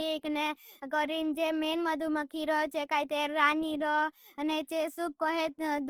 कारिण। जे मेन मदुमक्हीरो जे काई तेरानीरो चे। सूप कोहे